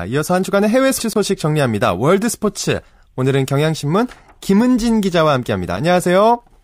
이어서 한 주간의 해외 스포츠 소식 정리합니다. 월드 스포츠. 오늘은 경향신문 김은진 기자와 함께 합니다. 안녕하세요.